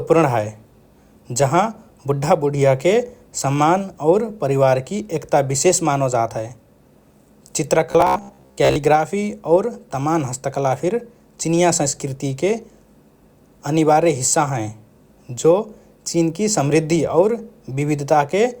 हए, जहाँ बुढ्ढाबुढीयाके सम्मान और परिवारकि एकता विशेष मानो जात हए । चित्रकला, क्यालिग्राफि और तमान् हस्तकला फिर चिनियाँ संस्कृतिके अनिवार्य हिस्सा हएँ, जो चीनकि समृद्धि और विविधताके